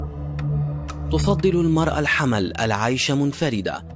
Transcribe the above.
تفضل المرأة الحمل العيش منفردة